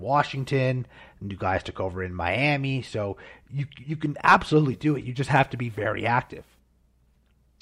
Washington. New guys took over in Miami. So you you can absolutely do it. You just have to be very active.